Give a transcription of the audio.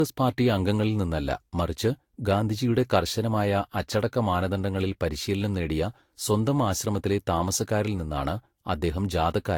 party അംഗങ്ങളിൽ നിന്നല്ല, മറിച്ച് ഗാന്ധിജിയുടെ കർശനമായ അച്ചടക്ക മാനദണ്ഡങ്ങളിൽ പരിശീലനം നേടിയ സ്വന്തം ആശ്രമത്തിലെ താമസക്കാരിൽ നിന്നാണ് അദ്ദേഹം ജാഥക്കാരെ